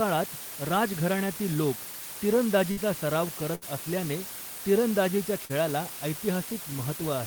काळात राज घराण्यातील लोक तिरंदाजीचा सराव करत असल्याने, तिरंदाजीच्या खेळाला ऐतिहासिक महत्त्व